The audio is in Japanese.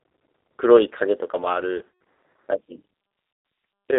黒い影とかもあるらしい。で